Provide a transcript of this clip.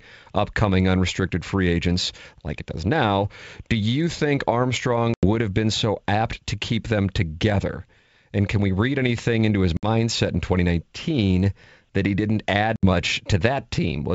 upcoming unrestricted free agents like it does now, do you think Armstrong would have been so apt to keep them together? And can we read anything into his mindset in 2019 that he didn't add much to that team? Was